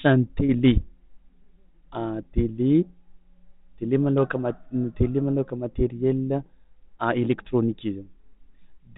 Asan'ny tele tele tele malôhaka ma- ny tele malôhaka materiela a- elektrônika izy a